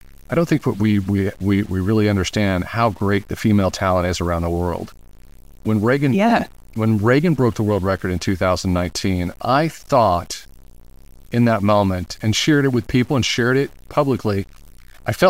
I don't think what we, we we we really understand how great the female talent is around the world. When Regan yeah. when Regan broke the world record in 2019, I thought in that moment and shared it with people and shared it publicly. I felt